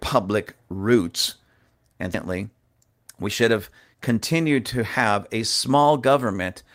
republic roots. And secondly, we should have continued to have a small government